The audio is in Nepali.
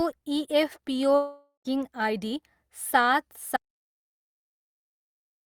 इएफपिओ ट्र्याकिङ आइडी सात सात